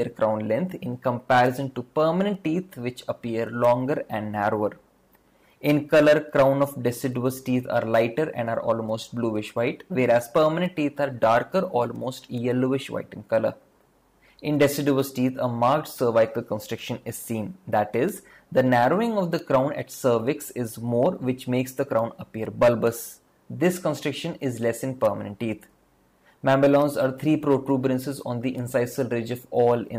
their crown length in comparison to permanent teeth which appear longer and narrower. In color, crown of deciduous teeth are lighter and are almost bluish white, hmm. whereas permanent teeth are darker, almost yellowish white in color. In deciduous teeth, a marked cervical constriction is seen. That is, the narrowing of the crown at cervix is more, which makes the crown appear bulbous. This constriction is less in permanent teeth. Mamelons are three protuberances on the incisal ridge of all